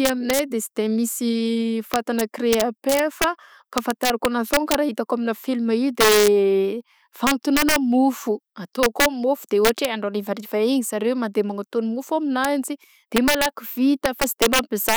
aminay de sy de misy fatana grille a pain fa fafantarako ananzy foagnany karaha itako aminà film i de fanontognôna mofo atao akao mofo de ôhatra andro arivariva igny zareo mandeha magnatono mofo aminanjy de malaky vita fa de sy de mampizaly